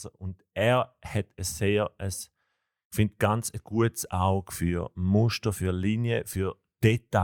und er hat ein sehr, ein, ich finde, ganz ein gutes Auge für Muster, für Linien, für